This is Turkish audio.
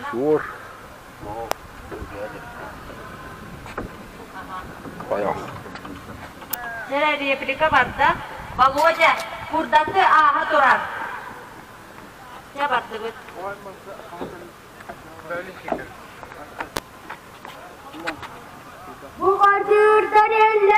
Шор. Баях. Nereye replika var da? Володя, buradaki aha durar. Ne battı bu? Var mı? Böyle fikir.